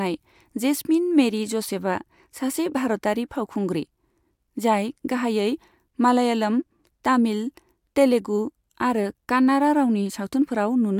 jasmine Mary ज'सेफआ सासे भारतारि फावखुंग्रि, जाय गाहायै मालायालम, तामिल, तेलुगु आरो कान्नाड़ा रावनि सावथुनफोराव नुनो